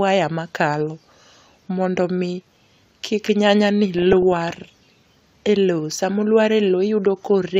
waya makalo. Mondo omi kik nyanya ni lwar e lowo. Sama olwar e lowo iyudo ka orewo